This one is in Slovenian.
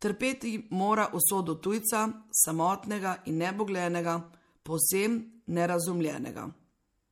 trpeti mora usodo tujca, samotnega in nebogljenega, povsem nerazumljenega.